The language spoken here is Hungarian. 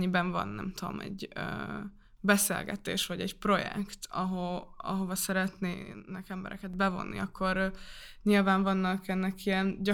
amennyiben van, nem tudom, egy beszélgetés, vagy egy projekt, ahol, ahova szeretnének embereket bevonni, akkor nyilván vannak ennek ilyen